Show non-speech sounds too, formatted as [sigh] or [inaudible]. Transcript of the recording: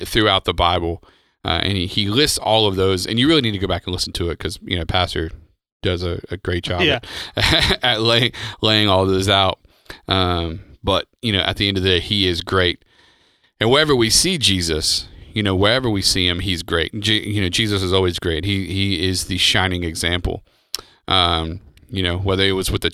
throughout the Bible, uh, and he, he, lists all of those. And you really need to go back and listen to it because you know Pastor does a, a great job yeah. at, [laughs] at laying laying all those out. Um, but you know, at the end of the day, he is great. And wherever we see Jesus, you know, wherever we see him, he's great. you know, Jesus is always great. He he is the shining example. Um, you know, whether it was with the